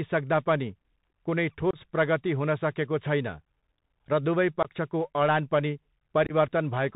बितिसक्दा पनि कुनै ठोस प्रगति हुन सकेको छैन र दुवै पक्षको अडान पनि परिवर्तन भएको